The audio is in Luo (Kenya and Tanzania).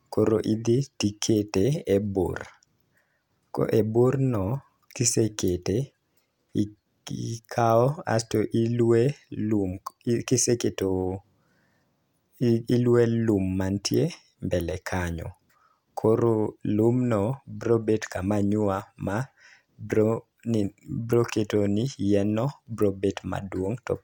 koro idhi tikete e bur . E bur no kisekete ikawo kasto iluoye lum kiseketo iluoye lum mantie mbele kanyo . Koro lumno bro bet kama nywa mabro bro keto ni yien no bro bet maduong' to